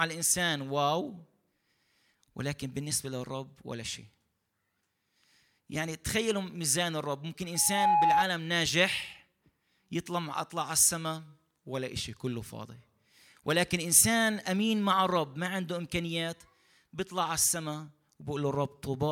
على الإنسان واو ولكن بالنسبة للرب ولا شيء يعني تخيلوا ميزان الرب ممكن إنسان بالعالم ناجح يطلع أطلع على السماء ولا شيء كله فاضي ولكن إنسان أمين مع الرب ما عنده إمكانيات بيطلع على السماء وبقول له الرب طوباك